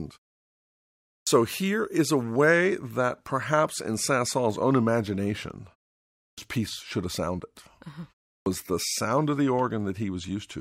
so here is a way that perhaps in Saint-Saëns' own imagination, this piece should have sounded. Uh-huh. Was the sound of the organ that he was used